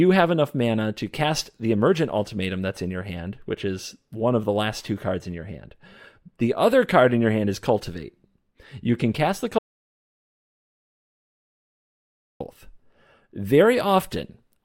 have enough mana to cast the Emergent Ultimatum that's in your hand, which is one of the last two cards in your hand. The other card in your hand is Cultivate. You can cast the both. Very often,